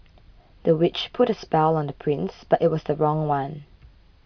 the witch put a spell on the prince but it was the wrong one